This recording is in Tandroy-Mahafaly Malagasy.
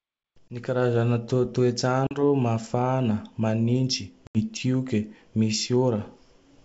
Ny karazagne to- toetr'andro: mafana, manitsy, mitioke, misy ora.